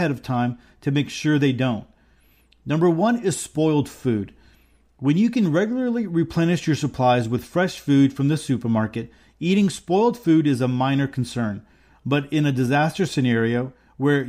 of time to make sure they don't. Number one is spoiled food. When you can regularly replenish your supplies with fresh food from the supermarket, eating spoiled food is a minor concern. But in a disaster scenario, where